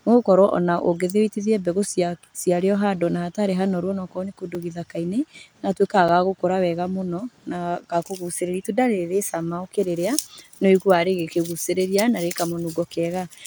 no ũkorwo ona ũngĩthiĩ ũitithie mbegũ cia rĩo handũ ona hatarĩ hanoru onokorwo nĩ kũndũ gĩthaka-inĩ, nĩgatuĩkaga ga gũkũra wega mũno na ka kũgucĩrĩria. Itunda rĩrĩ rĩ cama ũkĩrĩrĩa nĩ ũiguaga rĩkĩkũgucĩrĩria na rĩ kamũnungo kega.